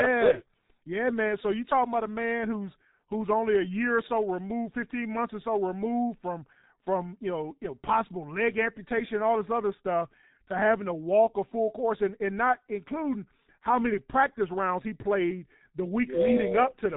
Yeah, yeah, man. So you talking about a man who's who's only a year or so removed, fifteen months or so removed from from you know you know possible leg amputation, all this other stuff, to having to walk a full course, and and not including how many practice rounds he played the week yeah. leading up to the